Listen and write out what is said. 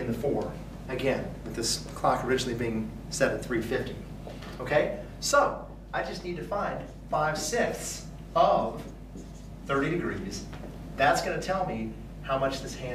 and the 4. Again, with this clock originally being set at 350. Okay? So, I just need to find 5 sixths of 30 degrees, that's going to tell me how much this hand